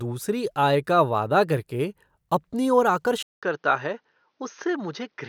दूसरी आय का वादा करके अपनी ओर आकर्षित करता है उससे मुझे